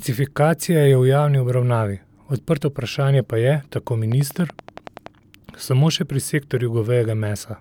Specifikacija je v javni obravnavi, odprto vprašanje pa je, tako minister, samo še pri sektorju govejega mesa.